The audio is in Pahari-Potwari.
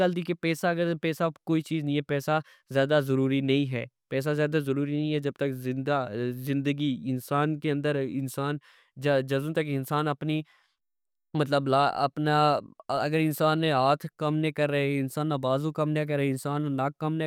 گل ای کہ پیسا زئدا ضروری نی ہے، پیسا زئدہ ضرورہے جب تک زندگی انسان کے اندر، انسان جدو تک اپنی اگر انسان نے ہتھ کم نی کرنے انسان نا بازو کم نا کرہ، انسان نک کم نا